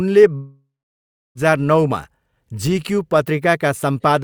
उनी हजार नौमा जिक्यू पत्रिकाका सम्पादक